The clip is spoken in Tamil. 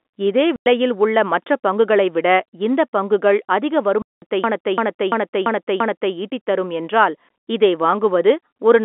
இதே விலையில் உள்ள மற்ற பங்குகளைவிட இந்தப் பங்குகள் அதிக வருமானத்தை ஈட்டித் தரும் என்றால் இதை வாங்குவது ஒரு